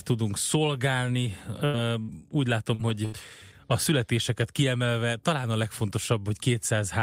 tudunk szolgálni. Eh, úgy látom, hogy a születéseket kiemelve talán a legfontosabb, hogy 203